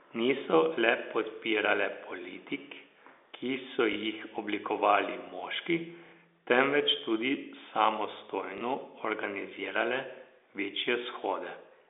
Niso le podpirale politik, ki so jih oblikovali moški, temveč tudi samostojno organizirale večje shode.